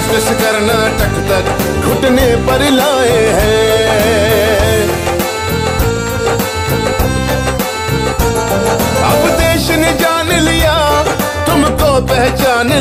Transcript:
से कर्नाटक तक घुटने पर लाए हैं अब देश ने जान लिया तुमको पहचान